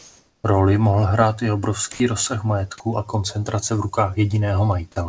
Roli mohl hrát i obrovský rozsah majetku a koncentrace v rukách jediného majitele.